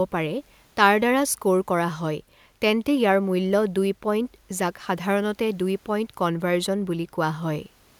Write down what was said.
পাৰে তাৰ দ্বাৰা স্ক'ৰ কৰা হয় তেন্তে ইয়াৰ মূল্য দুই পইণ্ট যাক সাধাৰণতে দুই পইণ্ট কনভাৰ্জন বুলি কোৱা হয়।